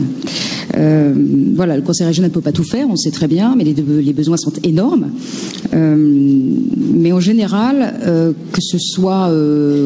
voilà, le Conseil régional ne peut pas tout faire, on sait très bien, mais les, besoins sont énormes mais en général, euh, euh, que, ce soit,